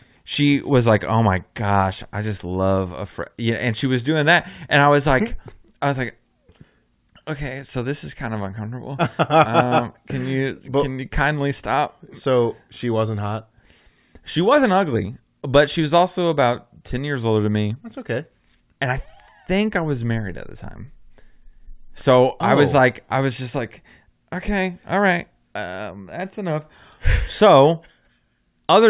She was like, "Oh my gosh, I just love a friend," yeah, and she was doing that, and I was like, "I was like, okay, so this is kind of uncomfortable. um, can you But- can you kindly stop? So she wasn't hot. She wasn't ugly, but she was also about ten years older than me, That's okay. and I think I was married at the time. So I was oh. like, I was just like, okay, all right, um, that's enough. So, other